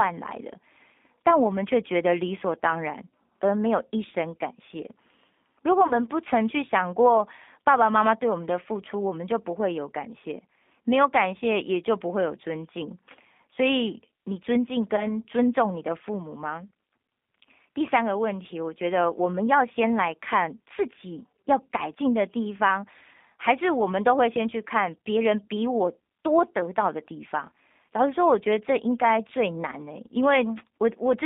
来的，但我们却觉得理所当然，而没有一声感谢。如果我们不曾去想过爸爸妈妈对我们的付出，我们就不会有感谢。没有感谢，也就不会有尊敬。所以，你尊敬跟尊重你的父母吗？第三个问题，我觉得我们要先来看自己要改进的地方，还是我们都会先去看别人比我多得到的地方？老实说，我觉得这应该最难呢，因为我我自